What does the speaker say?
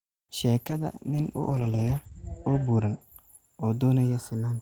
Sheekada nin u ololeeya oo buuran oo doonaya sinnaanta